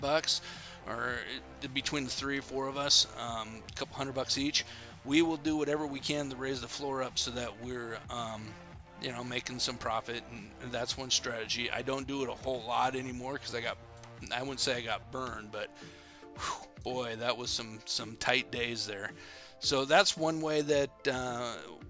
bucks, or uh, between the three or four of us, um, a couple hundred bucks each, we will do whatever we can to raise the floor up so that we're. Um, you know, making some profit, and that's one strategy. I don't do it a whole lot anymore because I got, I wouldn't say I got burned, but whew, boy, that was some some tight days there. So that's one way that uh,